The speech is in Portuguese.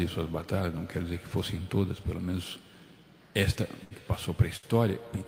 de suas batalhas, não quero dizer que fossem todas, pelo menos esta que passou para a história, em